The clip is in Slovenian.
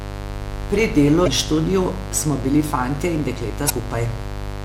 Pri delu in študiju smo bili fantje in dekleta skupaj.